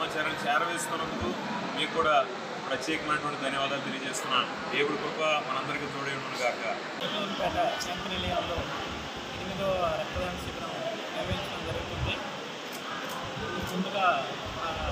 సమాచారాన్ని చేరవేస్తున్నందుకు మీకు కూడా ప్రత్యేకమైనటువంటి ధన్యవాదాలు తెలియజేస్తున్నాను దేవుడి కృప మనందరికీ తోడేటువంటి కాక